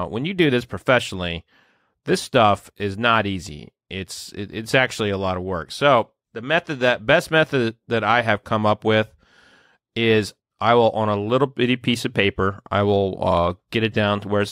when you do this professionally, this stuff is not easy. It's it, it's actually a lot of work. So the method that best method that I have come up with is I will on a little bitty piece of paper. I will uh, get it down to where it's